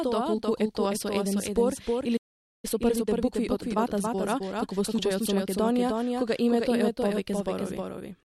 тоа доколку е тоа со еден збор или со првите букви од двата збора, како во случајот со Македонија, кога името е од повеќе зборови.